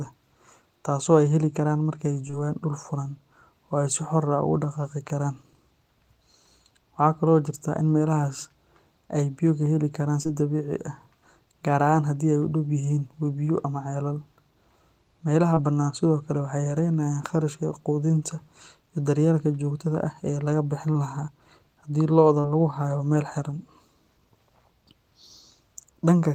leh, taasoo ay heli karaan marka ay joogaan dhul furan oo ay si xor ah ugu dhaqaaqi karaan. Waxaa kale oo jirta in meelahaas ay biyo ka heli karaan si dabiici ah, gaar ahaan haddii ay u dhow yihiin webiyo ama ceelal. Meelaha bannaan sidoo kale waxay yaraynayaan kharashka quudinta iyo daryeelka joogtada ah ee laga bixin lahaa haddii lo’da lagu hayo meel xiran. Dhanka